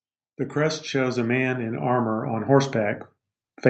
The crest shows a man in armour on horseback,